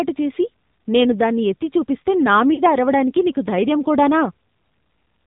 చేసి, నేను దాన్ని ఎత్తిచూపిస్తే నా మీద అరవడానికి నీకు ధైర్యం కూడానా.